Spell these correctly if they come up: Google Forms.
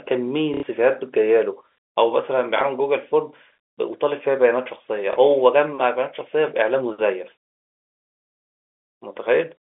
كميه سيفيهات بتجيله له او مثلا بيعمل جوجل فورم ب- وطالب فيها بيانات شخصيه هو جمع بيانات شخصيه باعلام مزيف متخيل